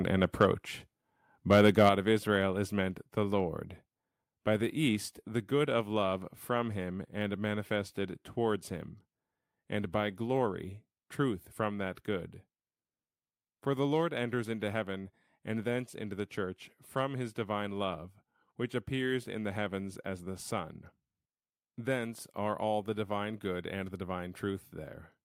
and approach. By the God of Israel is meant the Lord. By the east, the good of love from him and manifested towards him. And by glory, truth from that good. For the Lord enters into heaven, and thence into the church, from his divine love, which appears in the heavens as the sun. Thence are all the divine good and the divine truth there.